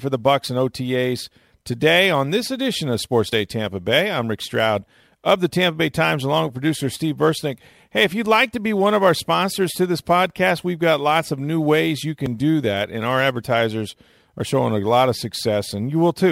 for the Bucks and OTAs today on this edition of Sports Day Tampa Bay. I'm Rick Stroud of the Tampa Bay Times along with producer Steve Bursnick. Hey, if you'd like to be one of our sponsors to this podcast, we've got lots of new ways you can do that, and our advertisers are showing a lot of success, and you will too.